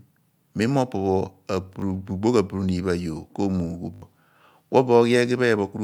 mem opo pho abugbogh aburuniim pho ayoor koomuughu ho, mem opo oghi eghi pho ephen ku